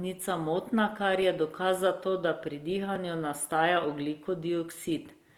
apnica motna, kar je dokaz za to, da pri dihanju nastaja ogljikov dioksid.